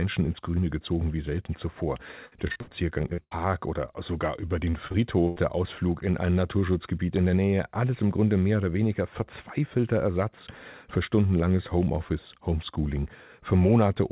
Menschen ins Grüne gezogen wie selten zuvor. Der Spaziergang im Park oder sogar über den Friedhof, der Ausflug in ein Naturschutzgebiet in der Nähe, alles im Grunde mehr oder weniger verzweifelter Ersatz für stundenlanges Homeoffice, Homeschooling, für Monate